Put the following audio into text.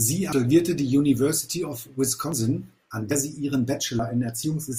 Sie absolvierte die University of Wisconsin, an der sie ihren Bachelor in Erziehungswissenschaften